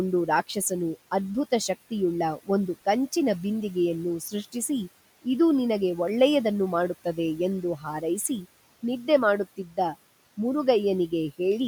ಕೊಂಡು ರಾಕ್ಷಸನು ಅದ್ಭುತ ಶಕ್ತಿಯುಳ್ಳ ಒಂದು ಕಂಚಿನ ಬಿಂದಿಗೆಯನ್ನು ಸೃಷ್ಟಿಸಿ ಇದು ನಿನಗೆ ಒಳ್ಳೆಯದನ್ನು ಮಾಡುತ್ತದೆ ಎಂದು ಹಾರೈಸಿ ನಿದ್ದೆ ಮಾಡುತ್ತಿದ್ದ ಮುರುಗಯ್ಯನಿಗೆ ಹೇಳಿ